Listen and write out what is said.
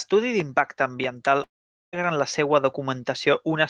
L'estudi d'impacte ambiental integra en la seua documentació un